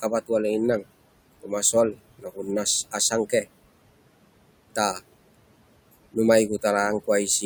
akavap ua lenginang ku mas ol na ku nas asunge ta nimai kotala nap si